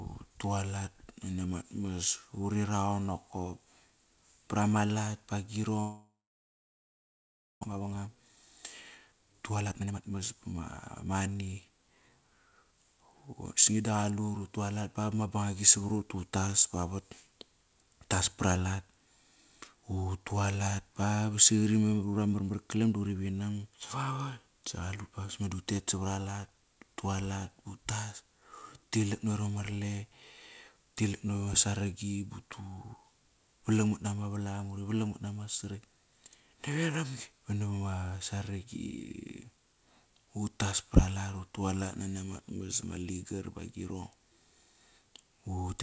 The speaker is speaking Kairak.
Utualat nani amat mas, uri raon nokop pra malat ba agirong mavangam, utualat nani amat mas ba ma money. Osni do qaliut ba bama bangang-gi sava rut du utas pavat utas para lat utu alat ba ba siqori memar ura marmar kalam da uri vinam sa vavat. Sa qalut ba si me du utet savaralt utualat, ba utas, utilak naveram ama role utilak naveram ama saragi. Valang mat nama valam uri valang mat nama srakt utas para lat, utu alat nani amat mas, ama ligar ba girong. Utet